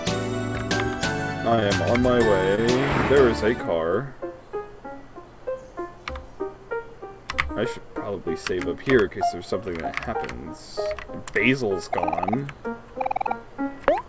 I am on my way. There is a car. save up here in case there's something that happens. Basil's gone.